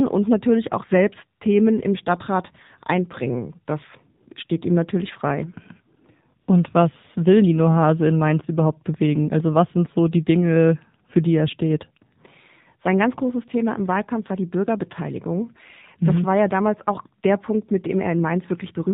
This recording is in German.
und natürlich auch selbst Themen im Stadtrat einbringen. Das steht ihm natürlich frei. Und was will Nino Hase in Mainz überhaupt bewegen? Also was sind so die Dinge, für die er steht? Sein ganz großes Thema im Wahlkampf war die Bürgerbeteiligung. Das mhm. war ja damals auch der Punkt, mit dem er in Mainz wirklich berühmt